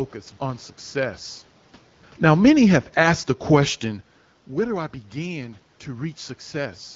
focus on success. Now, many have asked the question where do I begin to reach success?